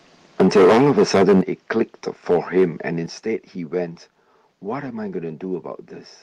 until all of a sudden it clicked for him and instead he went what am I doing about this